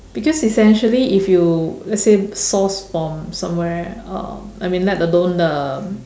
because essentially if you let's say source from somewhere um I mean let alone um